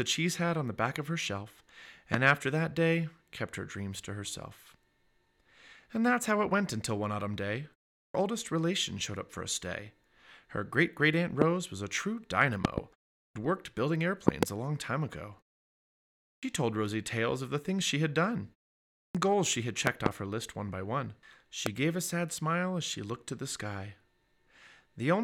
cheese hat on the back of her shelf, and after that day kept her dreams to herself. And that's how it went until one autumn day. oldest relation showed up for a stay. Her great great aunt Rose was a true dynamo who'd worked building airplanes a long time ago. She told Rosie tales of the things she had done Goals she had checked off her list one by one. She gave a sad smile as she looked to the sky. The only